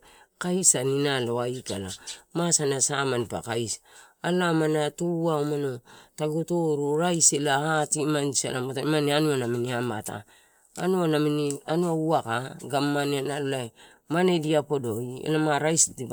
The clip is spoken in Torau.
kaisani naio aikala, ma asana sa manpa kaisia alea amana tuai umano tagu toru raisi hatimanisala mu atae imani anua namin amata. Anua nami anua waka, gamania naio elae mane dia podoi elae ma raisi dipa